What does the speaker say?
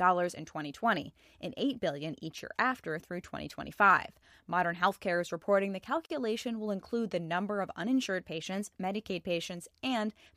in 2020 and $8 billion each year after through 2025. Modern Healthcare is reporting the calculation will include the number of uninsured patients, Medicaid patients, and